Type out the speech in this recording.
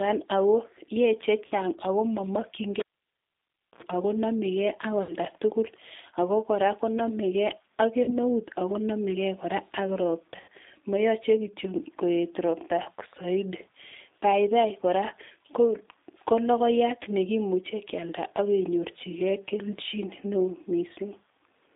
ago yoe chechang ago mamokchin ago nemegei ak olda tugul. Ago gora namegei ak kemeut ago namegei kora ak robta. Mayoche kityo koet robta saidi. Paipai kora ko logoiyat nekimuche kialda agenyorchigei kelchin neo mising.